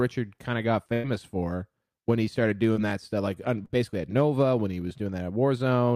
Richard kind of got famous for when he started doing that stuff, like basically at Nova when he was doing that at Warzone